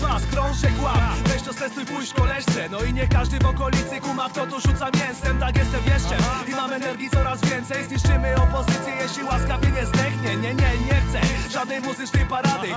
pas Krążek łap, weź to stestuj, pójść koleżce No i nie każdy w okolicy kuma, kto tu rzuca mięsem Tak jestem jeszcze i mam energii coraz więcej Zniszczymy opozycję, jeśli łaskawie nie zdechnie Nie, nie, nie pracę Żadnej muzycznej parady